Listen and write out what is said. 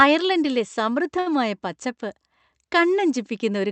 അയർലണ്ടിലെ സമൃദ്ധമായ പച്ചപ്പ് കണ്ണഞ്ചിപ്പിക്കുന്ന ഒരു